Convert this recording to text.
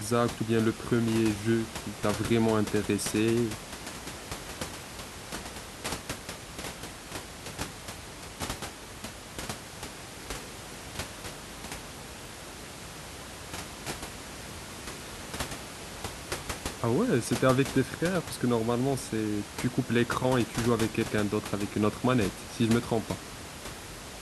exact ou bien le premier jeu qui t'a vraiment intéressé? Ah ouais, c'était avec tes frères, parce que normalement, c'est tu coupes l'écran et tu joues avec quelqu'un d'autre avec une autre manette, si je me trompe pas.